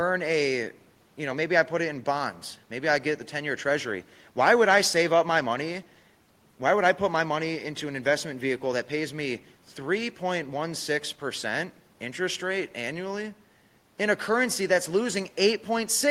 earn a, you know, maybe I put it in bonds, maybe I get the 10 year treasury. Why would I save up my money? Why would I put my money into an investment vehicle that pays me 3.16% interest rate annually in a currency that's losing 8.6%